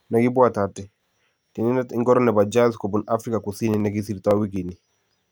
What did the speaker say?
Ne kibwatati: Tienindet ingoro nebo Jazz kobun Afrika Kusini Nikisirto wikit ni?